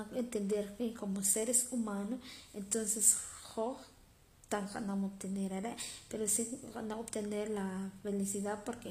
enterder qiib' como seres humanos entonces hoj tan qa'nam ontener are' pero si nqa'nam obtener la felicidad porque